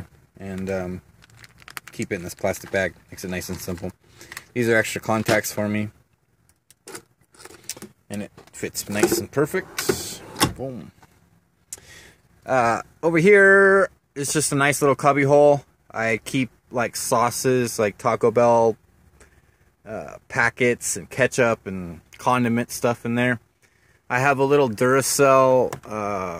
and um, keep it in this plastic bag. Makes it nice and simple. These are extra contacts for me. And it fits nice and perfect. Boom. Uh, over here, it's just a nice little cubby hole. I keep like sauces, like Taco Bell uh, packets and ketchup and condiment stuff in there. I have a little Duracell uh,